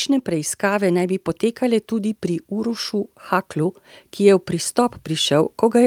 Hišne preiskave naj bi potekale tudi pri Urošu Haklu, ki je v Pristop prišel, ko ga